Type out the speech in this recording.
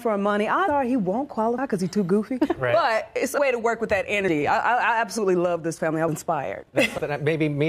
for her money. Odds are he won't qualify because he's too goofy. right. But it's a way to work with that energy. I, I, I absolutely love this family. I was inspired. That's something that maybe me